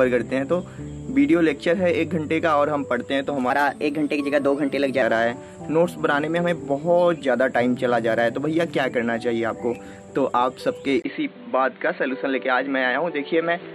cover करते हैं तो वीडियो लेक्चर है एक घंटे का और हम पढ़ते हैं तो हमारा एक घंटे की जगह दो घंटे लग जा रहा है नोट्स बनाने में हमें बहुत ज़्यादा टाइम चला जा रहा है तो भैया क्या करना चाहिए आपको तो आप सबके इसी बात का सलूशन लेके आज मैं आया हूँ देखिए मैं